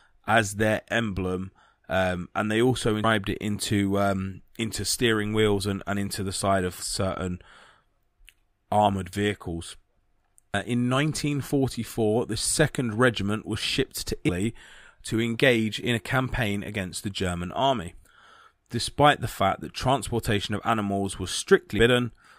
as their emblem, um, and they also inscribed it into um, into steering wheels and, and into the side of, certain armored vehicles. Uh, in 1944, the second regiment was shipped to Italy to engage in a campaign against the German army despite the fact that transportation of animals was strictly forbidden.